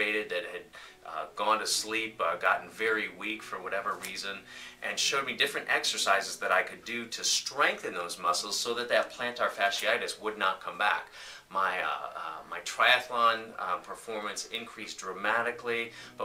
that had gone to sleep, uh, gotten very weak for whatever reason, and showed me different exercises that I could do to strengthen those muscles so that that plantar fasciitis would not come back. My, uh, uh, my triathlon um, performance increased dramatically,